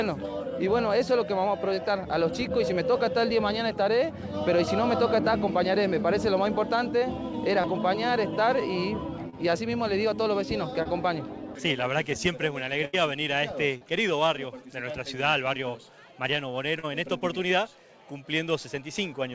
buenos. Y bueno, eso es lo que vamos a proyectar a los chicos y si me toca estar el día de mañana estaré, pero si no me toca estar acompañaré. Me parece lo más importante era acompañar, estar y, y así mismo le digo a todos los vecinos que acompañen. Sí, la verdad que siempre es una alegría venir a este querido barrio de nuestra ciudad, el barrio Mariano Moreno, en esta oportunidad cumpliendo 65 años